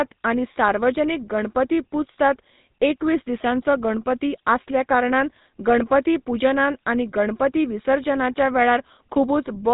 आनी सार्वजनीक गणपती पुजतात एकवीस दिसांचो गणपती आसल्या कारणान गणपती पुजनान आनी गणपती विर्सजनाच्या वेळार खूबुच